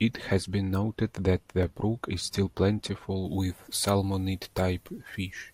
It has been noted that the brook is still plentiful with salmonid type fish.